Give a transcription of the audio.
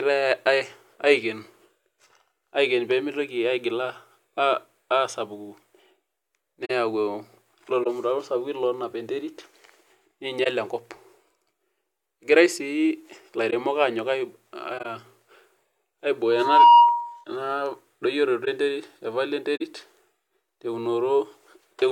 kenyokitae aiken, aiken pemeitoki aigil aasapuku neyau lelo muruau sapuki loonap enterit neinyal enkop, egirai sii ilairemok agira aibooyo ena doyioroto enterit evalio enterit teunoto,